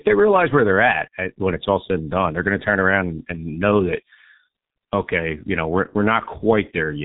they realize where they're at, when it's all said and done. They're going to turn around and know that, okay, you know, we're we're not quite there